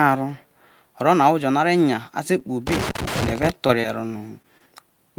nya na obone re tho̱ ri ero no na